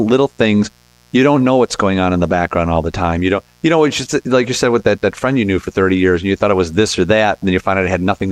little things you don't know what's going on in the background all the time. You don't, you know, it's just like you said with that that friend you knew for 30 years and you thought it was this or that, and then you find out it had nothing